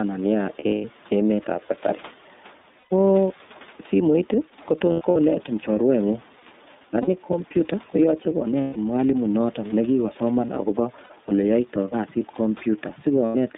maana eng emetab kasari. Ko simoit kotos konetin chorwengung lakini kompyuta koyoche konetin mwalimu neingen akobo eleyoito kasit komyuta sikoneet